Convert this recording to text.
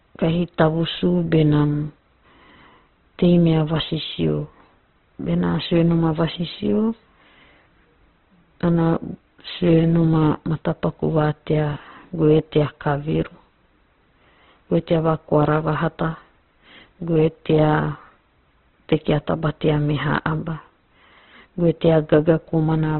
kai tavus ubenam tei mea vasisio. Benaa sue nom a vasisio. naa na sue nom a mata paku va tea goe tea kaveru. goe tea vakoara va hata. goe tea teki a taba tea meha aba. goe tea gaga komana